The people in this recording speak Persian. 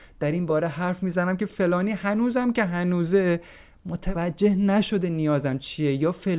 در این باره حرف میزنم که فلانی هنوزم که هنوزه متوجه نشده نیازم چیه یا